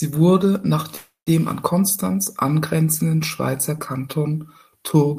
Sie wurde nach dem an Konstanz angrenzenden Schweizer Kanton Thurgau